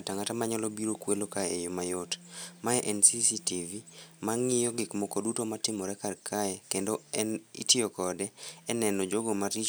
ang'ata manyalo biro kwelo ka e yoo mayot. Ma en CCTV mang'iyo gik moko duto matimore kar kae kendo itiyo kode e neno jogo maricho